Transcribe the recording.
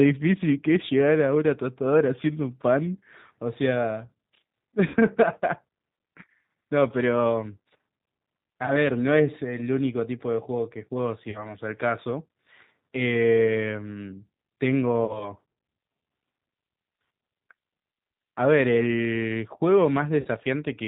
difícil que es llegar a una tostadora haciendo un pan. O sea. No, pero. A ver, no es el único tipo de juego que juego, si vamos al caso. Eh, tengo. A ver, el juego más desafiante